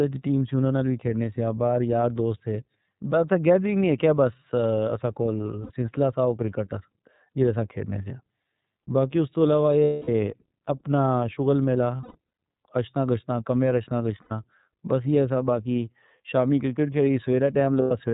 نی ٹیم سی انا نال وی کھینے سیا بار یار دوست سے ۔اتے گیدرنگ نی اکہ ساڑے کول سلسلہ سا او کرکٹ سا جیڑا اسا کھیلنے سیا۔ باقی استو علاوہ اے کہ اپنا شغل میلہ اچھنا گچھنا کمہ ال اچھنا گچھنا بس اییہ سا ۔باقی شامی کرکٹ کھیڑی سویرہ ٹئم لبا سویرہ